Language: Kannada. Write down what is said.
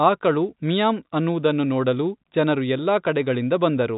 ಆಕಳು 'ಮಿಯಾಂವ್' ಅನ್ನುವುದನ್ನು ನೋಡಲು ಜನರು ಎಲ್ಲಾ ಕಡೆಗಳಿಂದ ಬಂದರು.